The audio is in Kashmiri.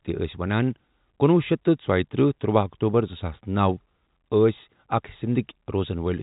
تہِ ٲسۍ ونان کنُوُہ شیتھ تہٕ ژیِتٔرہ تٔروۄُہ اکتوبر زٕ ساس نوَ، ٲس اَکھ سِندٕھکۍ روزن وٲلۍ